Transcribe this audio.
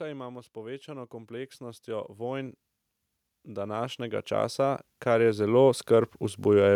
imamo s povečano kompleksnostjo vojn današnjega časa, kar je zelo skrb vzbujajoče.